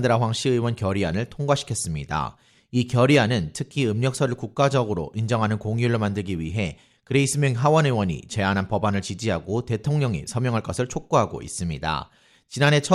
산드라 황 시의원 결의안을 통과시켰습니다. 이 결의안은 특히 음력설을 국가적으로 인정하는 공휴일로 만들기 위해 그레이스맹 하원 의원이 제안한 법안을 지지하고 대통령이 서명할 것을 촉구하고 있습니다. 지난해